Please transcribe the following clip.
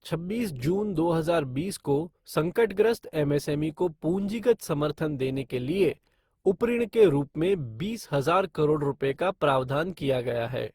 छब्बीस जून दो हजार बीस को संकटग्रस्त एमएसएमई को पूंजीगत समर्थन देने के लिए उपऋण के रूप में बीस हजार करोड़ रूपए का प्रावधान किया गया है।